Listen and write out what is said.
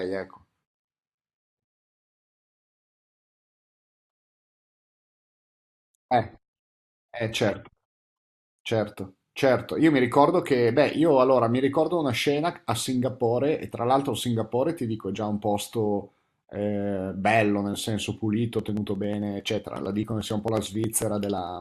ecco. Eh, eh, certo, certo, certo. Io mi ricordo che, beh, io allora mi ricordo una scena a Singapore, e tra l'altro Singapore, ti dico, è già un posto eh, bello, nel senso pulito, tenuto bene, eccetera. La dicono sia un po' la Svizzera della-